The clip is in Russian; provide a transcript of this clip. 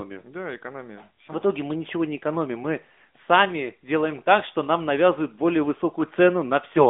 Да, экономия. Все. В итоге мы ничего не экономим. Мы сами делаем так, что нам навязывают более высокую цену на все.